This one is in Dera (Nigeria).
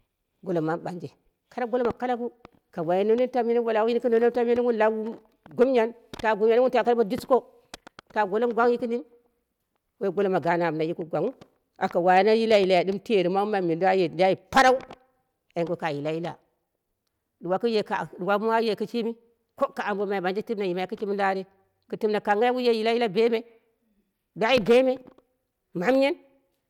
golo mawu ɓanje kare golo ma kalangu. Ka wai nonin tamyen wu ɓale au yini gɨn nonin tambyenyiu wuu lau gumyan, ta gumyanii wun tawu kare golo ma dishko, ta golo mɨ gwangru kɨmau noi golo mɨ gaan amma yiki gwangwun aka wai ana yila yilai ɗɨm tarɨmawu mamyenii aye layi parau ai ngwa ka yila yila ɗuwa kuye ka ɗuwa mɨ ye kɨshimi ko ka ambomai kɨ tɨmne ye kɨshire, kɨ tɨmne kanghai wuye yila yila bemei layi bemei demei.